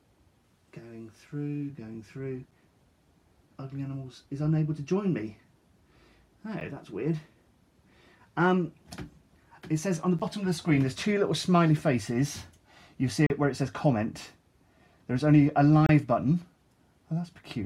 Going through, going through. Ugly Animals is unable to join me. Oh, that's weird. Um, it says on the bottom of the screen, there's two little smiley faces. You see it where it says comment. There's only a live button. Well, oh, that's peculiar.